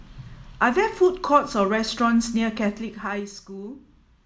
are there food courts or restaurants near Catholic High School